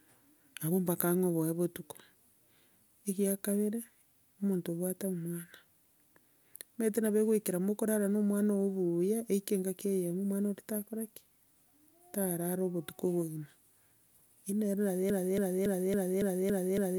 Abwo mpaka ng'oboe botuko, ekia kabere, omonto obwate omwana. Omanyete nabo ekegoikera mokorara na omwana oyio buya eike engaki eyemo, omwana oria takora ki? tarara obotuko obogima. Eria nabo nere